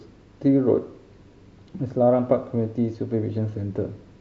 Still Road Selarang Park Community Supervision Centre